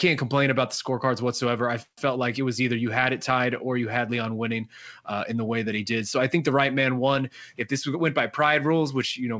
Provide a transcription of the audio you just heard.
can't complain about the scorecards whatsoever. I felt like it was either you had it tied or you had Leon winning uh, in the way that he did. So I think the right man won. If this went by pride rules, which you know